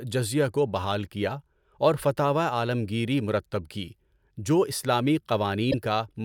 جزیہ کو بحال کیا، اور فتاویٰ عالمگیری مرتب کی، جو اسلامی قوانین کا